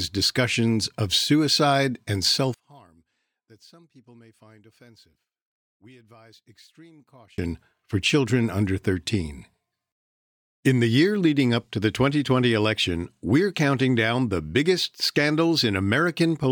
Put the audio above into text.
discussions of suicide and self harm that some people may find offensive. We advise extreme caution for children under 13. In the year leading up to the 2020 election, we're counting down the biggest scandals in American